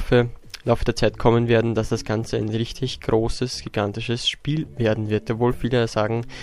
Laufe Laufe der Zeit kommen werden, dass das Ganze ein richtig großes, gigantisches Spiel werden wird. Obwohl viele sagen,